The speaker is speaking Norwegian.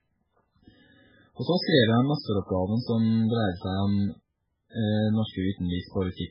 Og så skrev jeg en masteroppgaven, som dreide seg om norske utenrikspolitikken